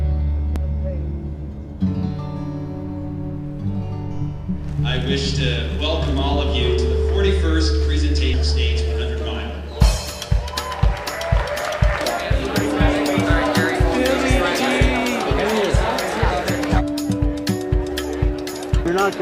I wish to